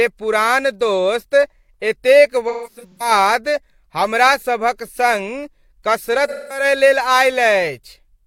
जे पुरान दोस्त एतेक वर्ष बाद हमरासभक सङ्ग कसरत करय लेल आयल अछि।